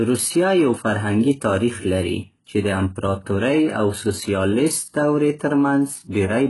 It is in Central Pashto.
روسیه یو فرهنګي تاریخ لري چې د امپراتورۍ او سوسیالیست دورې ترمنځ ډیری